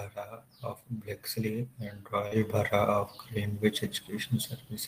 Borough of Bexley and Royal Borough of Greenwich education services.